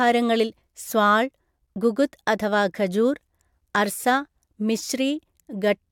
സ്വാൾ, ഗുഗുത് അഥവാ ഖജൂർ, അർസ, മിശ്രി, ഗട്ട,